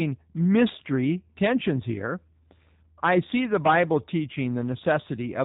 mystery tensions here, I see the Bible teaching the necessity of